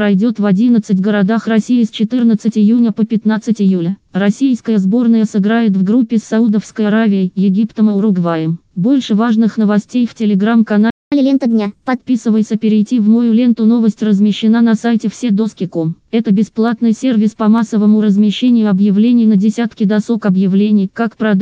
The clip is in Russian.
пройдет в 11 городах России с 14 июня по 15 июля. Российская сборная сыграет в группе с Саудовской Аравией, Египтом и Уругваем. Больше важных новостей в телеграм-канале «Лента дня». Подписывайся перейти в мою ленту новость размещена на сайте все доски.ком. Это бесплатный сервис по массовому размещению объявлений на десятки досок объявлений. Как продать